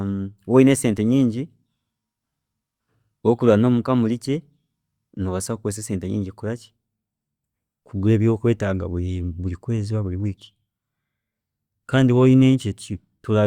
waaba oyine sente nyingi orikureeba nomuka murigye, nobaasa kukozesa sente nyingi kugura ki, kugura ebi orikweetaga buri kweezi oba buri wiiki kandi waaba oyine nkye tarabiigure